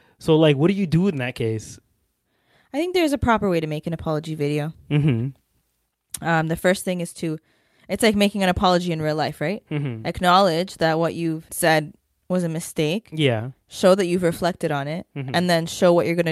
So like, what do you do in that case? I think there's a proper way to make an apology video. Mm-hmm. Um, the first thing is to, it's like making an apology in real life, right? Mm-hmm. Acknowledge that what you've said was a mistake. Yeah. Show that you've reflected on it mm-hmm. and then show what you're going to